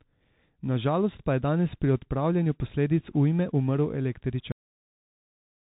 Na žalost pa je danes pri odpravljanju posledic ujme umrl električar.